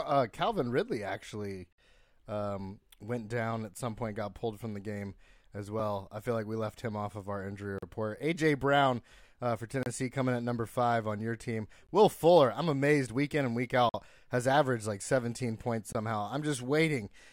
uh, Calvin Ridley actually um, went down at some point, got pulled from the game as well. I feel like we left him off of our injury report. AJ Brown uh, for Tennessee coming at number five on your team. Will Fuller, I'm amazed week in and week out has averaged like 17 points somehow. I'm just waiting